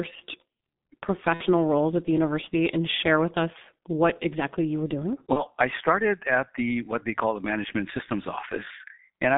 first professional roles at the university and share with us what exactly you were doing? Well, I started at the what they call the management systems office, and I